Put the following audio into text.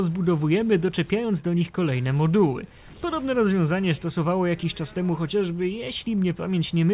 rozbudowujemy doczepiając do nich kolejne moduły. Podobne rozwiązanie stosowało jakiś czas temu chociażby, jeśli mnie pamięć nie